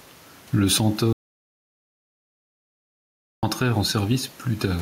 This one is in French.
Le Centaur, entrèrent en service plus tard.